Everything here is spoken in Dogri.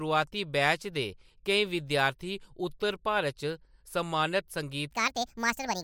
शुरुआती बैच दे केईं विद्यार्थी उत्तर भारत च सम्मानत संगीतकार ते मास्टर बनी